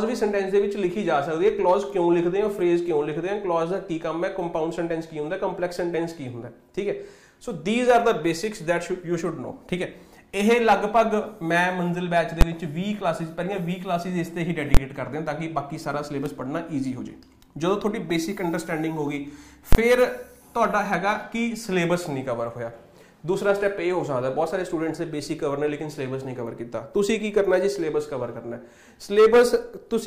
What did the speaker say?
ਵੀ sentence ਦੇ ਵਿੱਚ ਲਿਖੀ ਜਾ ਸਕਦੀ ਹੈ ਕਲੌਜ਼ ਕਿਉਂ ਲਿਖਦੇ ਆ ਫਰੇਜ਼ ਕਿਉਂ ਲਿਖਦੇ ਆ ਕਲੌਜ਼ ਦਾ ਕੀ ਕੰਮ ਹੈ ਕੰਪਾਊਂਡ ਸੈਂਟੈਂਸ ਕੀ ਹੁੰਦਾ ਕੰਪਲੈਕਸ ਸੈਂਟੈਂਸ ਕੀ ਹੁੰਦਾ ਠੀਕ ਹੈ so these are the basics that you should know ਠੀਕ ਹੈ ਇਹ ਲਗਭਗ ਮੈਂ ਮੰਜ਼ਿਲ ਬੈਚ ਦੇ ਵਿੱਚ 20 ਕਲਾਸਿਸ ਪੜੀਆਂ 20 ਕਲਾਸਿਸ ਇਸ ਤੇ ਹੀ ਡੈਡੀਕੇਟ ਕਰਦੇ ਹਾਂ ਤਾਂ ਕਿ ਬਾਕੀ ਸਾਰਾ ਸਿਲੇਬਸ ਪੜ੍ਹਨਾ ਈਜ਼ੀ ਹੋ ਜਾਏ ਜਦੋਂ ਤੁਹਾਡੀ ਬੇਸਿਕ ਅੰਡਰਸਟੈਂਡਿੰਗ ਹੋ ਗਈ ਫਿਰ ਤੁਹਾਡਾ ਹੈਗਾ ਕਿ ਸਿਲੇਬਸ ਨਹੀਂ ਕਵਰ ਹੋਇਆ ਦੂਸਰਾ ਸਟੈਪ ਇਹ ਹੋ ਸਕਦਾ ਬਹੁਤ ਸਾਰੇ ਸਟੂਡੈਂਟਸ ਨੇ ਬੇਸਿਕ ਕਵਰ ਨੇ ਲੇਕਿਨ ਸਿਲੇਬਸ ਨਹੀਂ ਕਵਰ ਕੀਤਾ ਤੁਸੀਂ ਕੀ ਕਰਨਾ ਜੀ ਸਿਲੇਬਸ ਕਵਰ ਕਰਨਾ ਸਿਲੇਬਸ ਤੁਸੀਂ